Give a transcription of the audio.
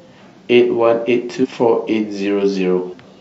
eight one eight two four eight Zero Zero